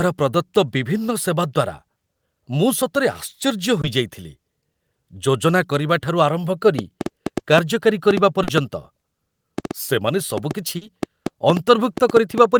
ପ୍ରଦତ୍ତ ବିଭିନ୍ନ ସେବା ଦ୍ୱାରା ମୁଁ ସତରେ ଆଶ୍ଚର୍ଯ୍ୟ ହୋଇଯାଇଥିଲି ଯୋଜନାକରିବା ଠାରୁ ଆରମ୍ଭ କରି କାର୍ଯ୍ୟକାରୀ କରିବା ପର୍ଯ୍ୟନ୍ତ, ସେମାନେ ସବୁକିଛି ଅନ୍ତର୍ଭୁକ୍ତ କରିଥିବା ପରି